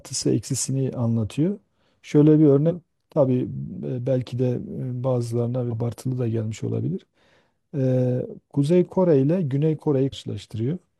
artısı eksisini anlatıyor. Şöyle bir örnek Tabii e, belki de e, bazılarına abartılı da gelmiş olabilir. E, Kuzey Kore ile Güney Kore'yi karşılaştırıyor.